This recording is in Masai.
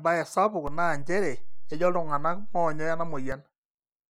embae sapuk naa njere ejo iltung'anak moonyoo ina mweyian